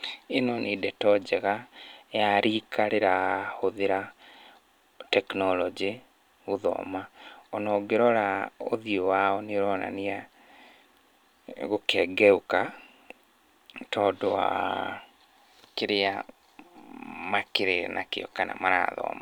nĩ ndeto njega ya rika rĩrahũthĩra tekinoronjĩ gũthoma. Ona ũngĩrora ũthiũ wao nĩũronania gũkengeũka, tondũ wa kĩrĩa makĩrĩ nakĩo kana marathoma.